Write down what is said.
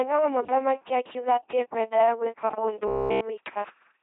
Mwana wa mũthamaki akiuga atĩ ekwenda gwĩka ũndũ ũrĩa ewika.